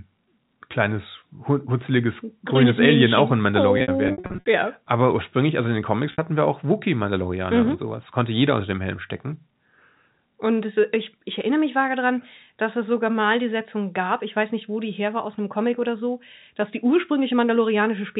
kleines, hutzeliges grünes Alien Mädchen. auch ein Mandalorianer oh, werden kann. Ja. Aber ursprünglich, also in den Comics hatten wir auch Wookie-Mandalorianer mhm. und sowas. Das konnte jeder unter dem Helm stecken. Und es, ich, ich erinnere mich vage daran, dass es sogar mal die Setzung gab, ich weiß nicht, wo die her war, aus einem Comic oder so, dass die ursprüngliche mandalorianische